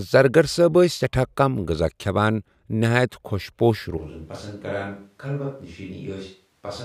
زرگر صأب أسؠ سیٹھاہ کم غذا کھیوان نہایت خوش پوش روزُن پسند کران خلوت نشینی أسؠ پسند